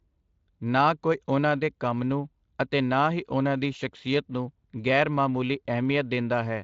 ਨਾ ਕੋਈ ਉਹਨਾਂ ਦੇ ਕੰਮ ਨੂੰ ਅਤੇ ਨਾ ਹੀ ਉਹਨਾਂ ਦੀ ਸ਼ਖਸੀਅਤ ਨੂੰ ਗੈਰ-ਮਾਮੂਲੀ ਅਹਿਮੀਅਤ ਦੇਂਦਾ ਹੈ.